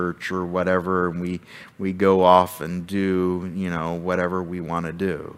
church or whatever and we we go off and do you know whatever we want to do